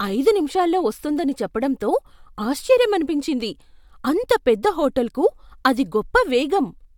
ఐదు నిమిషాల్లో వస్తుందని చెప్పడంతో ఆశ్చర్యమనిపించింది. అంత పెద్ద హోటల్కు అది గొప్ప వేగం!